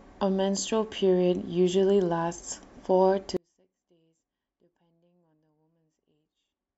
A menstrual period usually lasts four to